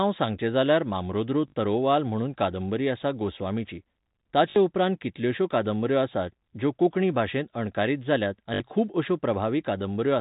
सांगचे जाल्यार मामरोदरो तरोवाल म्हणून कांदबरी आसा गोस्वामिची. ताच्या उपरांत कितल्योश्यो कांदबऱ्यो आसात, ज्यो कोंकणी भाशेंत अणकारीत जाल्यात आनी खुब अश्यो प्रभावी कांदबऱ्यो आसात